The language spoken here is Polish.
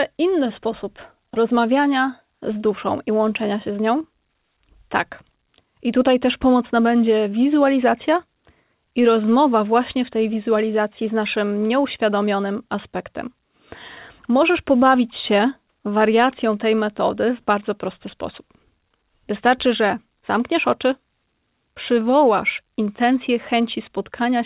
inny sposób rozmawiania z duszą i łączenia się z nią? Tak. I tutaj też pomocna będzie wizualizacja i rozmowa właśnie w tej wizualizacji z naszym nieuświadomionym aspektem. Możesz pobawić się wariacją tej metody w bardzo prosty sposób. Wystarczy, że zamkniesz oczy, przywołasz intencję chęci spotkania